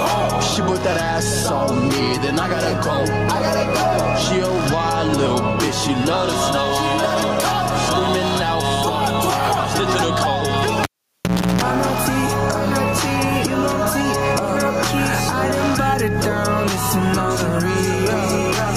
hoe. She put that ass on me, then I gotta go. I gotta go. She a wild little bitch, she love the snow. She love the cold. Screaming out, fuck. Stick to the cold. I'm a T, I'm a T, you low T, uh. I done bought it down, it's an honoree,